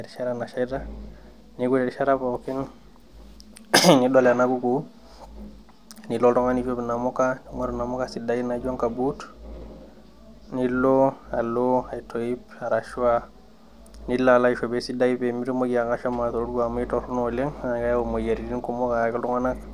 erishata nashieta, neaku nkukuni nidol ena kuku nilo oltungani aishoo inamuka ningoru olotungani namuka sidain nijo nkabut nilo alo aitopip arashu a nilio aishopo esidai pemitoki ashomo atororua amu kaitoronok oleng na keyau moyiaritin kumok ayaki ltunganak